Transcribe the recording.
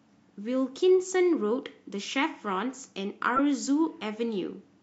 Wilkinson Road The Chevrons and Aroozoo Avenue